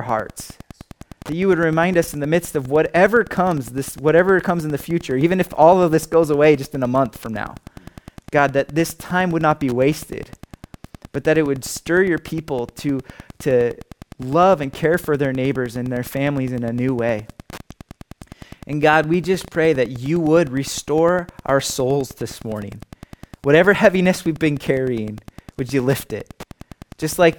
hearts, that you would remind us in the midst of whatever comes, this whatever comes in the future, even if all of this goes away just in a month from now. God, that this time would not be wasted but that it would stir your people to, to love and care for their neighbors and their families in a new way. And God, we just pray that you would restore our souls this morning. Whatever heaviness we've been carrying, would you lift it? Just like